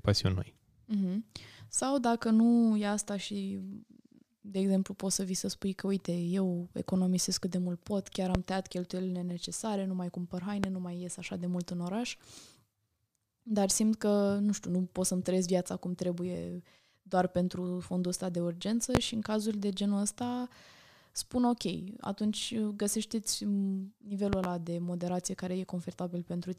pasiuni noi. Mm-hmm. Sau dacă nu e asta și, de exemplu, poți să vii să spui că, uite, eu economisesc cât de mult pot, chiar am tăiat cheltuielile necesare, nu mai cumpăr haine, nu mai ies așa de mult în oraș, dar simt că, nu știu, nu pot să-mi trăiesc viața cum trebuie doar pentru fondul ăsta de urgență și în cazul de genul ăsta uh, spun ok, atunci găsește-ți nivelul ăla de moderație care e confortabil pentru